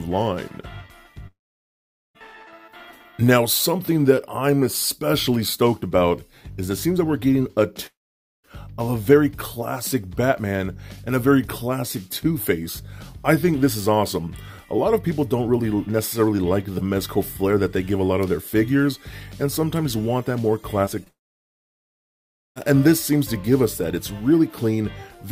line. Now, something that I'm especially stoked about is it seems that we're getting a two of a very classic Batman and a very classic Two Face. I think this is awesome. A lot of people don't really necessarily like the Mezco flair that they give a lot of their figures and sometimes want that more classic And this seems to give us that. It's really clean,